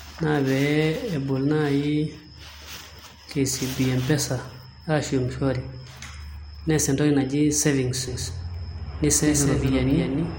naa kaidim atiaki naa pee ebol naai KCB M-pesa arashu M-shwari nees entoki naji savings nisave iropiyiani